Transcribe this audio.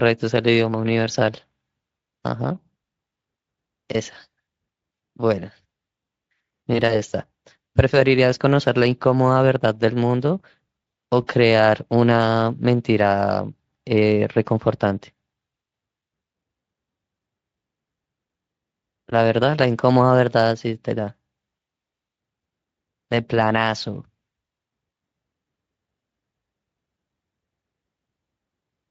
correcto, es el idioma universal. Ajá, esa. Bueno. Mira esta. ¿Preferirías conocer la incómoda verdad del mundo o crear una mentira eh, reconfortante? La verdad, la incómoda verdad, sí te da. De planazo.